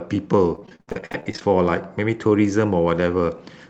people the app is for like maybe tourism or whatever